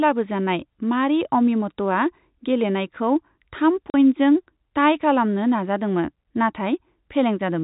लाबोजानाय मारी अमिमत'आ गेलेनायखौ थाम पइन्टजों टाइ खालामनो नाजादोंमोन, नाथाय फेलें जादोंमोन।